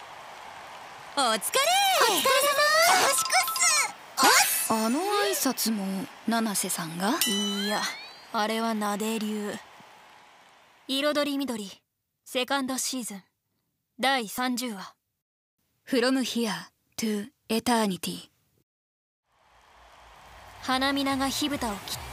お疲れお疲れ様楽しくっすあの挨拶も七瀬さんがいやあれはなで流彩り緑セカンドシーズン第30話 From here to eternity 花見が火蓋を切っ